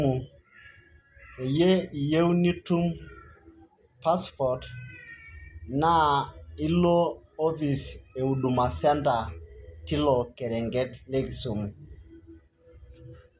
peyie eyieu nitum passport naa ilo office e huduma centre teilo kerenget le Kisumu.